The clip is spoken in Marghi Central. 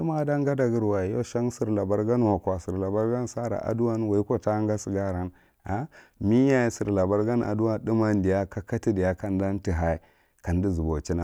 waima ada gada girwa yau shan sir labar gan wako sir labar gan sara aduwan waiko taga siya aran a meyaye sir labar gan thuman kakato diya ka unda tihay kamdu zuboweshirn aka